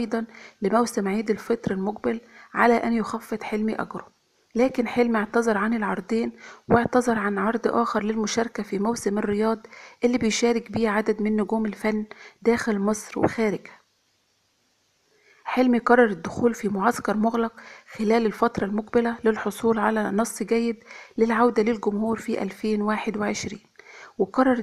أيضا لموسم عيد الفطر المقبل على أن يخفض حلمي أجره لكن حلمي اعتذر عن العرضين واعتذر عن عرض آخر للمشاركة في موسم الرياض اللي بيشارك بيه عدد من نجوم الفن داخل مصر وخارجها حلمي قرر الدخول في معسكر مغلق خلال الفترة المقبلة للحصول على نص جيد للعودة للجمهور في 2021 وقرر